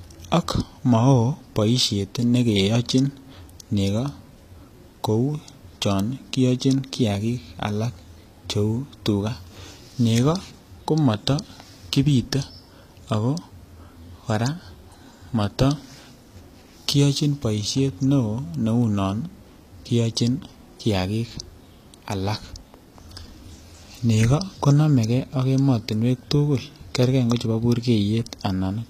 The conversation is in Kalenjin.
ak maoo boishet nekeyochin nekoo kouu chon kiyochin kiakik alak cheuu tukaa, nekoo komotokibite ak ko kora motokiyochin boishet neoo neunon kiyochin kiakik alak, neko konomeke ak emotinwek tukul, kerke ngochebo burkeyet anan